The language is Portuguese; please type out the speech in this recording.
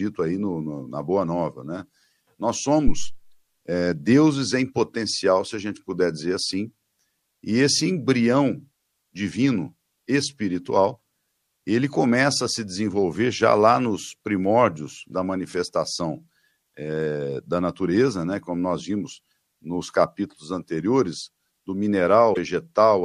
dito aí no, no, na Boa Nova. Né? Nós somos é, deuses em potencial, se a gente puder dizer assim, e esse embrião divino, espiritual, ele começa a se desenvolver já lá nos primórdios da manifestação é, da natureza, né? como nós vimos nos capítulos anteriores, do mineral, vegetal,